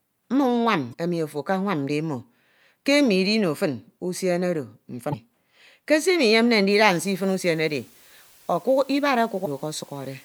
ma unwam emi ofo akanwamde imo, ke imo idino fin usiene oro mfin ami ke se imo ujemde ndida neii fin usiene edi ibad ọkuk oro ekesukhọde